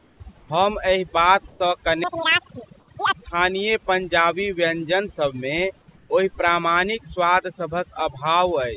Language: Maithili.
हम एहि बातसँ कनेक निराश छी कि स्थानीय पञ्जाबी व्यंजनसभमे ओहि प्रामाणिक स्वादसभक अभाव